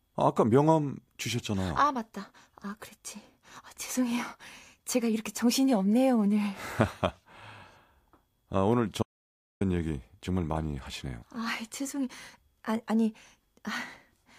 아까 명함 주셨잖아요. 아, 맞다. 아, 그랬지. 아, 죄송해요. 제가 이렇게 정신이 없네요, 오늘. 아, 오늘 저한테 얘기 정말 많이 하시네요. 아, 죄송해. 아, 아니. 아.